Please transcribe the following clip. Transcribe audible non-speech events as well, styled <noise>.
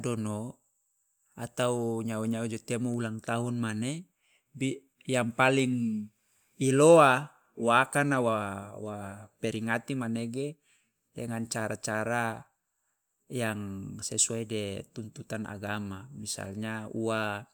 adono atau nyawa nyawa jo temo ulang tahun mane, yang paling i loa wa akana wa <hesitation> peringati manege dengan cara cara yang sesuai de tuntutan agama, misalnya ua